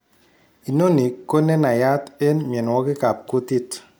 Inoni kone naiyat eng' mionwogik ab kuutik